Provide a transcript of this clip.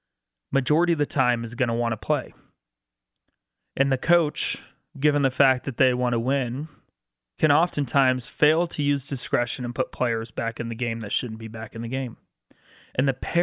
majority of the time is going to want to play. And the coach, given the fact that they want to win, can oftentimes fail to use discretion and put players back in the game that shouldn't be back in the game. And the